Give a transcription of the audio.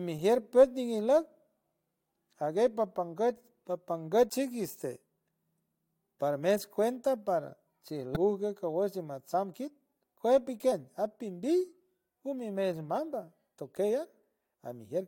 Timigiertput inilot aguerpapanguerd papanguerdshigui estede para meshcuentapara shiiloit uuguelcagaj matsantkith capikiendt apinbi unimeshmanba toqueya amiguielkeit